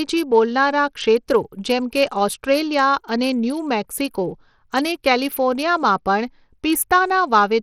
બોલનારા ક્ષેત્રો જેમકે ઓસ્ટ્રેલિયા અને ન્યુ મેક્સિકો અને કેલિફોર્નિયામાં પણ પિસ્તાના વાવેતરો